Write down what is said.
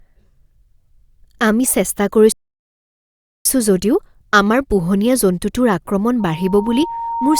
আমি চেষ্টা কৰিছো যদিও আমাৰ পোহনীয়া জন্তুটোৰ আক্ৰমণ বাঢ়িব বুলি মোৰ চিন্তা হৈছে।